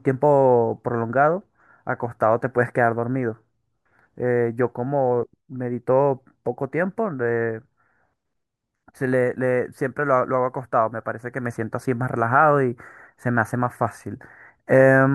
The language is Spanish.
tiempo prolongado, acostado te puedes quedar dormido. Eh, yo como medito poco tiempo, eh, se le, le- siempre lo, ha- lo hago acostado. Me parece que me siento así más relajado y se me hace más fácil.